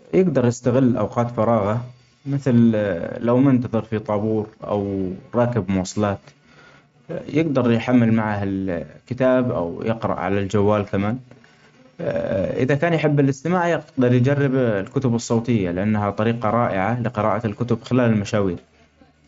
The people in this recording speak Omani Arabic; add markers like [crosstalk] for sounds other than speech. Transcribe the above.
يقدر يستغل أوقات فراغه مثل ال- لو منتظر في طابور أو راكب مواصلات يجدر يحمل مع ال-الكتاب أو يقرأ علي الجوال كمان ، [hesitation] إذا كان يحب الأستماع يجدر يجرب ال-الكتب الصوتية لأنها طريقة رائعة لقراءة الكتب خلال المشاوير.